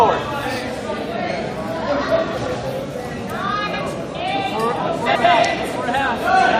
forward.